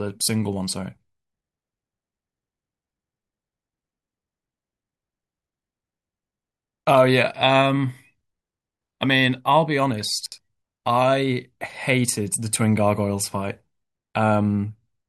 the single one, sorry? Oh yeah. Um I mean, I'll be honest. I hated the Twin Gargoyles fight. Um,